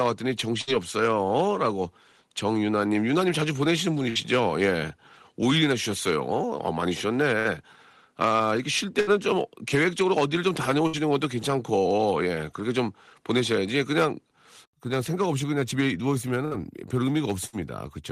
나왔더니 정신이 없어요. 라고 정윤아님, 윤아님 자주 보내시는 분이시죠? 예. 5일이나 쉬셨어요. 어, 많이 쉬셨네. 아, 이렇게 쉴 때는 좀 계획적으로 어디를 좀 다녀오시는 것도 괜찮고, 예, 그렇게 좀 보내셔야지. 그냥, 그냥 생각 없이 그냥 집에 누워있으면은 별 의미가 없습니다. 그죠?